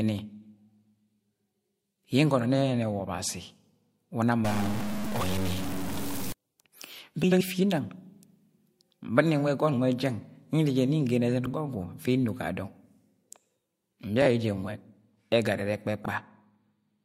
ni yi ngono nne wa obazi una mọ unyi ni, beng ifi nang nboni nwa ẹgọt nwẹ jẹng ye nre jẹ nni ngene ẹzẹn ga ogwu nfi nno ga dọng nbia eje nwẹ ẹgat ere ẹkpẹkpa